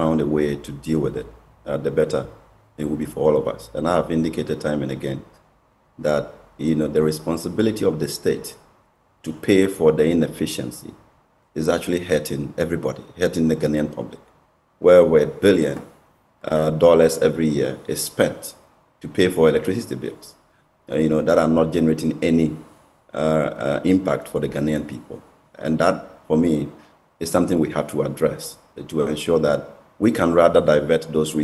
found a way to deal with it, uh, the better it will be for all of us. And I have indicated time and again that you know the responsibility of the state to pay for the inefficiency is actually hurting everybody, hurting the Ghanaian public, where where billion uh, dollars every year is spent to pay for electricity bills, uh, you know that are not generating any uh, uh, impact for the Ghanaian people, and that for me is something we have to address to ensure that we can rather divert those